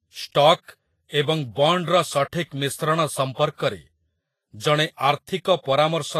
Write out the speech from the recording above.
stock ଏବଂ ବଣ୍ଡ୍‌ର ସଠିକ୍‌ ମିଶ୍ରଣ ସମ୍ପର୍କରେ ଜଣେ ଆର୍ଥିକ